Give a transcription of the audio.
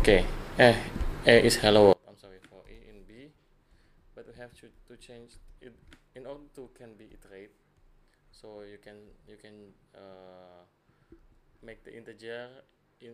okay eh a is hello world i'm sorry for E in b but we have to, to change it in order to can be iterate so you can you can uh, make the integer